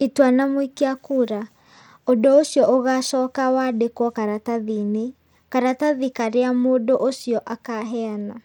Itua na mũikia kura, ũndũ ũcio ũgaacoka wandĩkwo karatathi-inĩ. Karatathi karĩa mũndũ ũcio akaheana.